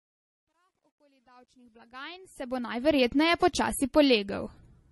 Prah okoli davčnih blagajn se bo najverjetneje počasi polegel.